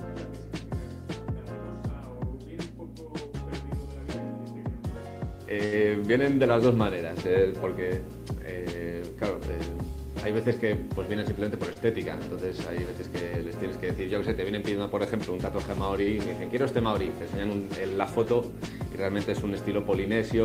Eh, vienen de las dos maneras, eh, porque, eh, claro, hay veces que pues vienen simplemente por estética, entonces hay veces que les tienes que decir, yo que sé, te vienen pidiendo, por ejemplo, un tatuaje maori y me dicen, quiero este maorí, te enseñan la foto y realmente es un estilo polinesio